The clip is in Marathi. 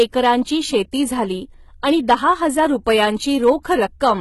एकरांची शेती झाली आणि दहा हजार रुपयांची रोख रक्कम